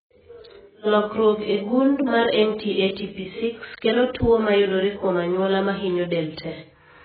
Lokruok e gund mar MT ATP6 kelo tuwo mayudore kuom anyuola mahinyo del tee.